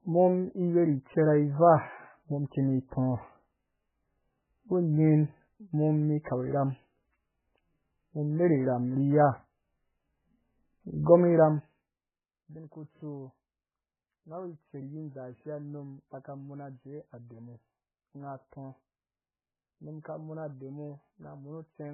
Umɔm iwuri tsera vaa mum ri tɔ, u nying mum ri kaurham mum iwu ner rham ri ya i gɔm rham ubin tsu nga wu tser yi kpashia unum aka muna dzewe adamu ngha tɔ. unum aka muna adama na muna tsenga